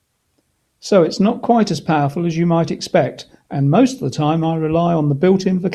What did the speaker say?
So it's not quite as powerful as you might expect, and most of the time I rely on the built-in